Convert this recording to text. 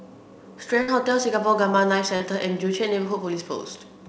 Strand Hotel Singapore Gamma Knife Centre and Joo Chiat Neighbourhood Police Post